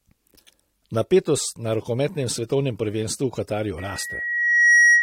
Napetost na rokometnem svetovnem prvenstvu v Katarju raste.